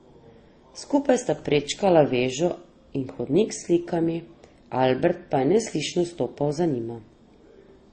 Skupaj sta prečkala vežo in hodnik s slikami, Albert pa je neslišno stopal za njima.